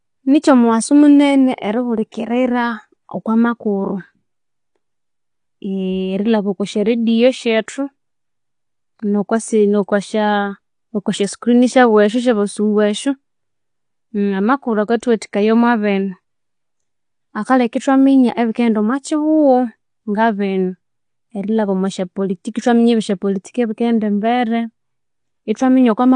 Nikyomughasu munene erihulhikirira okwa makuru, erilhaba okwa sya radio shethu nokwa se- nokwa sha screen shaba esya basungu esyo amakuru akathuwathikaya omwa binu; akalheka ithwaminya ebikaghenda omwa kihugho nga binu; erilhaba omwa sha politic ithwaminya ebya sha politic ebikaghenda embere, ithwaminya okwa